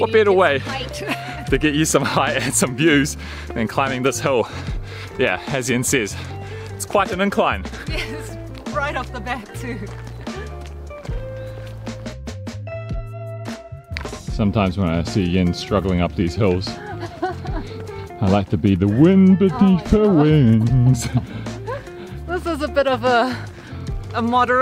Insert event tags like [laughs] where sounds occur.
what better way [laughs] to get you some height and some views than climbing this hill. Yeah, as Yen says, it's quite an incline. Yes, right off the back too. Sometimes when I see Yen struggling up these hills, I like to be the wind beneath oh her God. wings. [laughs] this is a bit of a, a moderate